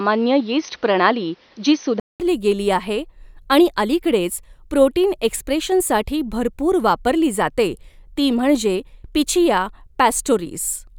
सामान्य यीस्ट प्रणाली जी सुधारली गेली आहे आणि अलीकडेच प्रोटीन एक्सप्रेशनसाठी भरपूर वापरली जाते ती म्हणजे पिचिया पॕस्टोरिस.